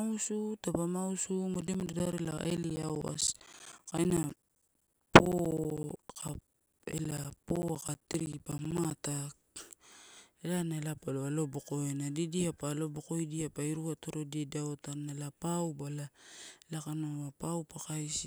mausu, taupa mausu mode modera ela eli auas, kaina po aka ela po aka tri pa mamata. Elana ela palo alobokoina, didia pa alo bokoidia pa iru atorodia ida otanalai, pau a ela, ela kainua. Pau pa kaisi